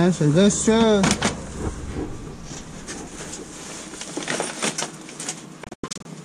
Astros, go Astros!